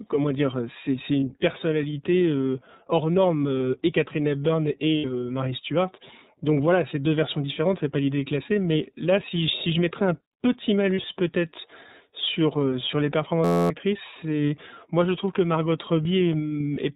comment dire, c'est, une personnalité euh, hors norme, euh, et Catherine Hepburn et Marie Stuart. Donc voilà, c'est deux versions différentes, c'est pas l'idée classée, mais là, si, je mettrais un petit malus peut-être sur, sur les performances actrices, c'est, moi je trouve que Margot Robbie est, mm,